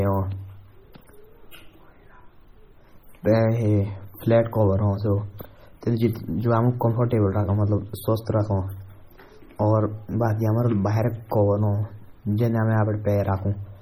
Flat cover ह। बाकी हमारा बाहरे कवर ह जिन्दे ए अपड़े पर रखु।